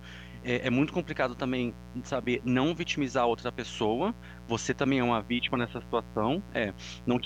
É, é muito complicado também saber não vitimizar a outra pessoa. Você também é uma vítima nessa situação. É, não